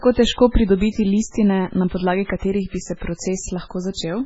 tako težko pridobiti listine, na podlagi katerih bi se proces lahko začel?